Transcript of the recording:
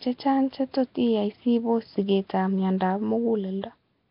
chechang' chetot iyai sibos sigeet ab miondab mugulelde